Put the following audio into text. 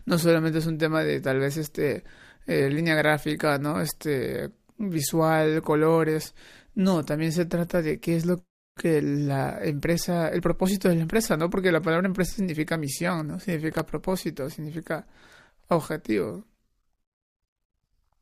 no solamente es un tema de tal vez este eh, línea gráfica, ¿no? Este visual, colores. No, también se trata de qué es lo que la empresa, el propósito de la empresa, ¿no? Porque la palabra empresa significa misión, ¿no? Significa propósito, significa objetivo.